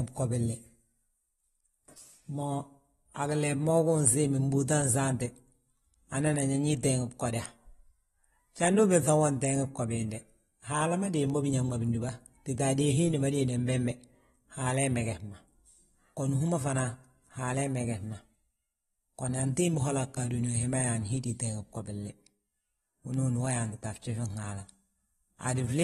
bgo billi, mo gilee mo gi unsiimi mbúuta nsaante anan yaa ñi teeg bgoda. Jandu unbiiŧa hú teeŋi bgo biinde, Haala déem bo biñaŋ ma bindúba, tita adée hiindi ma dée nan bembe, Haala meges ma. Gon hú ma fana Haala hi megesna, gon antimbi holaa gga dúniyaa hi ma yaani, hi di teeŋi bgo billi. Hinooni wo yaantita a fjifin Haala, hadu flee